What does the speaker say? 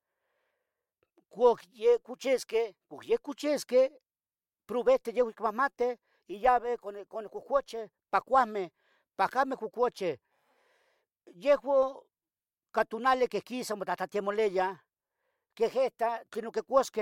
cuc ye cuchesqueh, cuc ye cuchesqueh. provete yave icmamateh, ya yaveh cunin, cunin cuhcucheh, tacuahmeh pahjame cuhcucheh, yehuon ca tunali quihquisah. mutlatltemuliah, quiehitah tlenun quicuasqueh,